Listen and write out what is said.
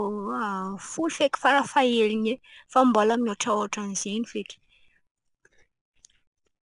folo feky farafahelin̈y fa mbola mihôtrahôtran'izen̈y feky